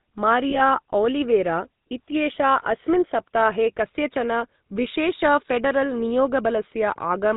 Maria Oliveira इत्येषा अस्मिन् सप्ताहे कस्यचन विशेष ऴेडरल् नियोगबलस्य